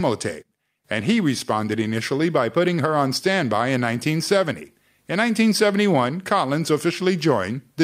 tape, and he responded initially by putting her on standby in 1970. In 1971, Collins officially joined the